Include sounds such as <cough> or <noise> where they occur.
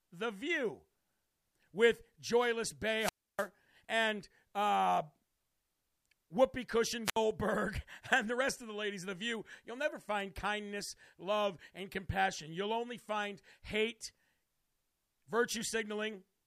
The View with Joyless Behar and uh, Whoopi Cushion Goldberg <laughs> and the rest of the ladies of the view, you'll never find kindness, love, and compassion. You'll only find hate, virtue signaling,